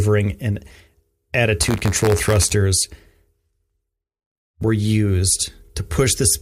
maneuvering, and attitude control thrusters were used to push the